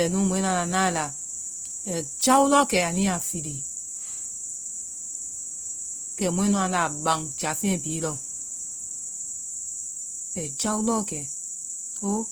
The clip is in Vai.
bɛnu mɔɛ nu anda nae a la, ai jao lɔɔkɛ anuyaa fili kɛ mɔɛ nuu na ban jafeŋɛ bihi lɔ. ai jao lɔɔ kɛ soo